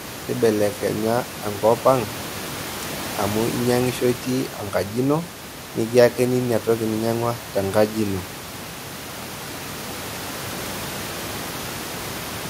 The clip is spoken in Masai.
neibelekenya enkop ang' amu inyang'isho itii enkaji ino, nikiakini inatoki ninyang'ua te nkaji ino.